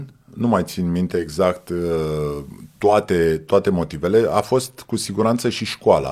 nu mai țin minte exact uh, toate, toate motivele, a fost cu siguranță și școala,